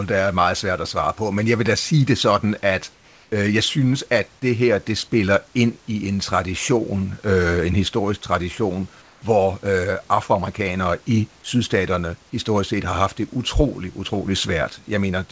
der er meget svært at svare på, men jeg vil da sige det sådan, at øh, jeg synes, at det her, det spiller ind i en tradition, øh, en historisk tradition, hvor øh, afroamerikanere i sydstaterne historisk set har haft det utrolig, utrolig svært. Jeg mener, det